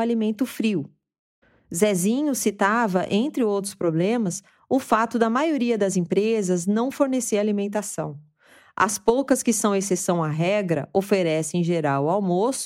alimento frio. Zezinho citava, entre outros problemas, o fato da maioria das empresas não fornecer alimentação. As poucas que são exceção à regra oferecem, em geral, almoço